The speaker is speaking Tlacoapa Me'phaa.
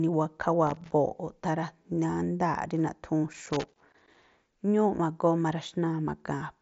niwakháwaboo̱ꞌ úꞌthá rá, nándáa̱ꞌ rí naꞌthúún xu̱u̱ꞌ. Ñúúꞌ ma̱goo ma̱ra̱xnaa̱ ma̱ga̱a̱n